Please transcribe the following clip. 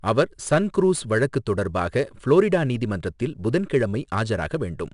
அவர் SunCruz வழக்குத் தொடர்பாக Florida நீதிமன்றத்தில் புதன்கிழமை ஆஜராக வேண்டும்.